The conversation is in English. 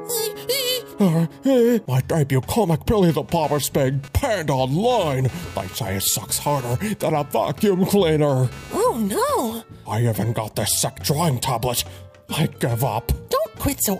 My debut comic, Billy the Power Spig, panned online. They say it sucks harder than a vacuum cleaner. Oh no! I even got this sick drawing tablet. I give up. Don't quit so